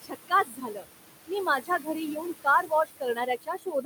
झकास झालं! मी माझ्या घरी येऊन कार वॉश करणाऱ्याच्या शोधात